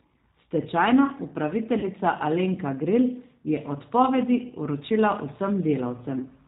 Stečajna upraviteljica Alenka Gril je odpovedi vročila vsem delavcem.